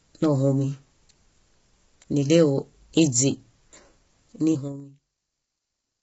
Níɭeġu iźĩ níhumin.